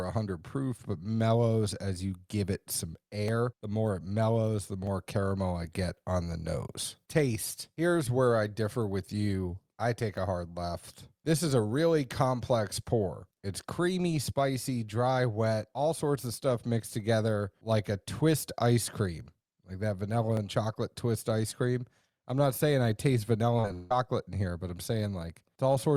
a 100 proof, but mellows as you give it some air. The more it mellows, the more caramel I get on the nose. Taste. Here's where I differ with you. I take a hard left. This is a really complex pour. It's creamy, spicy, dry, wet, all sorts of stuff mixed together like a twist ice cream, like that vanilla and chocolate twist ice cream. I'm not saying I taste vanilla and chocolate in here, but I'm saying like it's all sorts